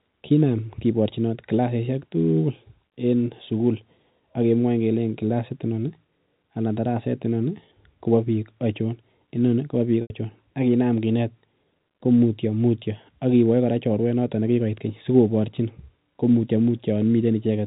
kinam keborchinot kilasishek tugul en sukul agemwoch kelechi kilasit enon ni anan daraset anon ni kobo biik achon inoni kobo biik achon akinam kinet ko mutyo mutyo akikoch kora chorwetnoton nekikoit keny sikoborchin ko mutyomityo yo miten icheket